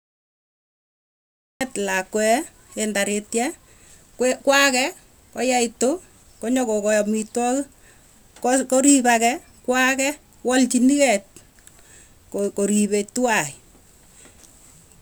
korip lakwee en taritwe kwaa agee koyaitu konyagokoi amityogik, korip age kowalchinigei koripe twai